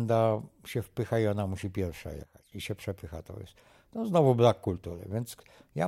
enda się wpycha i ona musi pierwsza jechać i się przepycha. To jest no, znowu brak kultury. Więc ja